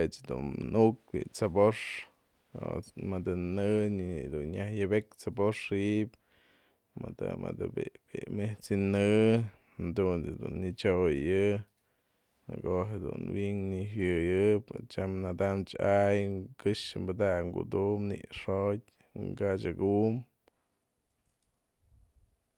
dun nu'ukpyë bi'i tsëbox, jadunt's mëdë në nyaj yebe'ek tsëbox ji'iby mëdë mëdë bi'i mëj tsi'inë jadunt's du në'ë tso'oyë'yë nëko'o jedun wi'ink nyawëwëp tyam nadamchë a'ay këxë padaka'ak ku'utum ni'ixotyë kadya'akum.